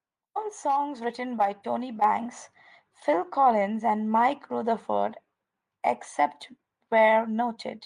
All songs written by Tony Banks, Phil Collins, and Mike Rutherford, except where noted.